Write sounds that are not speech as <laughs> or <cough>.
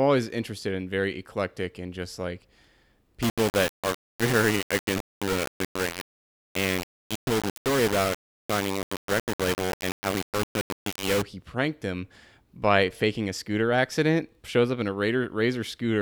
always interested in very eclectic and just like people that are very <laughs> against the the grain. And he told a story about signing with his record label and how he first met the CEO. He pranked him by faking a scooter accident, shows up in a Razor, razor scooter